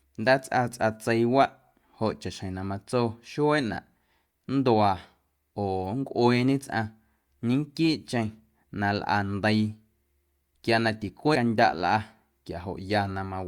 ndaatsꞌa tsꞌatseiiwaꞌ joꞌ chaꞌxjeⁿ na matso xueeꞌnaꞌ nndua oo nncꞌueeñe tsꞌaⁿ ñenquiiꞌcheⁿ na lꞌandeii quia na ticweeꞌ candyaꞌ lꞌa quiajoꞌ ya na